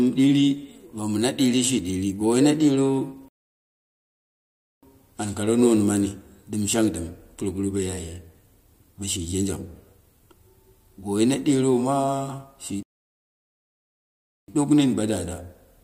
divi, bo mɨna ɗiri shi diri, bo won na ɗiriu an kare non mani dɨm shang ɗɨm pmoguru bo yayi bo shi janjang, bo woi na ɗiriu ma, shi ɗuk nin bo danda,